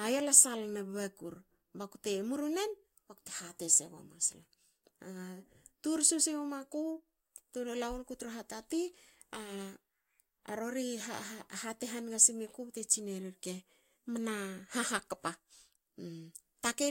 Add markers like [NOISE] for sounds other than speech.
yalesalna bakur. ba kute murunene bakte hati senga masla [HESITATION] tu rsu siwo maku tu la waku tru hatati. a rori hati hange simiku bte tsineri rke. mna hahakpa. takei